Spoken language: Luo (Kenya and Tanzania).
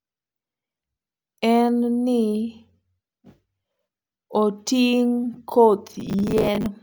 en ni oting' koth yien